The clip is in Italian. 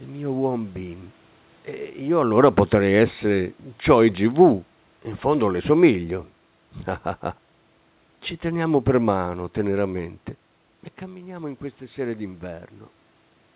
il mio Won Bin. E io allora potrei essere Choi Ji-woo. In fondo le somiglio. Ci teniamo per mano teneramente e camminiamo in queste sere d'inverno.